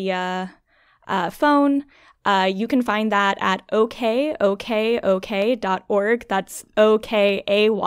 via uh, phone. Uh, you can find that at okokok.org. OK, OK, That's O K A